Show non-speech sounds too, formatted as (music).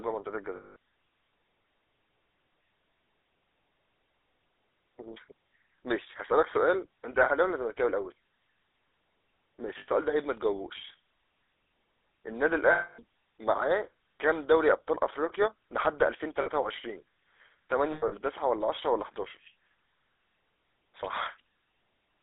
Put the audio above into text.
جوه منطقة الجزاء (laughs) ماشي هسألك سؤال انت اهلاوي ولا زملكاوي الاول ماشي السؤال ده عيب ما تجاوبوش النادي الاهلي معاه كام دوري ابطال افريقيا لحد 2023 8 ولا 9 ولا 10 ولا 11 صح